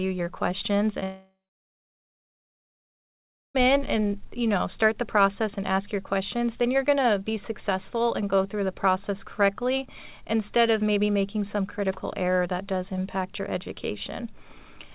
your questions and in and you know start the process and ask your questions then you're going to be successful and go through the process correctly instead of maybe making some critical error that does impact your education